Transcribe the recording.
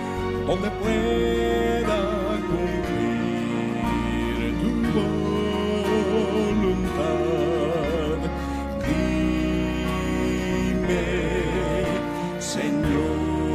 donde pueda cumplir tu voluntad. Dime, Señor.